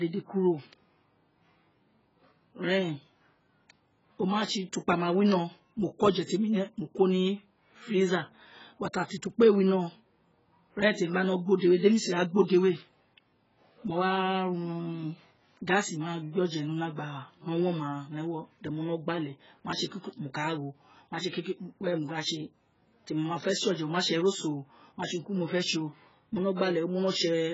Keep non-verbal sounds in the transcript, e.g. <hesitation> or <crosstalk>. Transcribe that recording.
kuro <hesitation> ira eren o ma si utukpa ma wino mo ko oje ti emi rie mo ko ni freezer, but ira ti utukpa eē wino ira ene ti mo gba no gba ode de nusi na gba ode mo warun gas, magbe oje ni lena gba warm eghan then mo no gba eve uli, mo ma kekere mo ka ra gho, mo ma se kekere mo ka ra gho, were mo ka se ti mo ma fe se oje oma se eroso, oma se urun ki urun mo fe se o mo no gbale mo no se